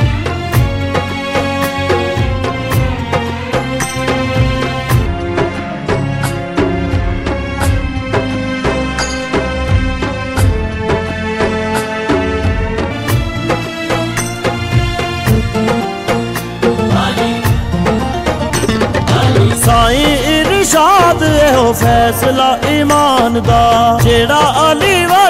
ਬਾਦ ਇਹੋ ਫੈਸਲਾ ਇਮਾਨ ਦਾ ਜਿਹੜਾ ਅਲੀ